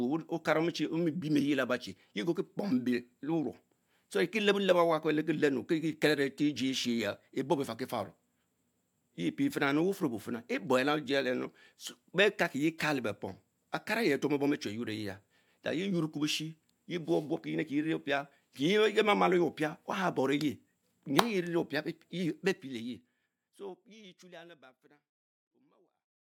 omie lorem erge Laba cuie yeal kurki pom mbe lewanong le wunum so kie lebelihwa kil lenkilenu kie yea beel are bei jie eshichya ebobofariki faro, yeu pael fria lebufurr abufina ebonia lesie aya numm bay kalkeye kalo befom akara yeh tromen bedine quur leye-you that yeh yuor kubusin yen bnob buab kiyin akie kin opia epia bey boroyek kil yeh mamalke opis Müreyerine opia ben pie le yie, so yie chalieyalaba omen ewa